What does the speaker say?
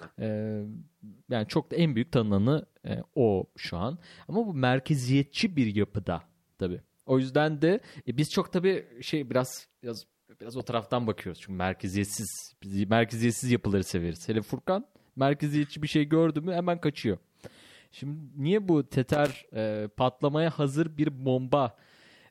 evet. yani çok da en büyük tanınanı o şu an. Ama bu merkeziyetçi bir yapıda tabi. O yüzden de biz çok tabi şey biraz biraz biraz o taraftan bakıyoruz. Çünkü merkeziyetsiz merkeziyetsiz yapıları severiz. Hele Furkan merkeziyetçi bir şey gördü mü hemen kaçıyor. Şimdi niye bu teter e, patlamaya hazır bir bomba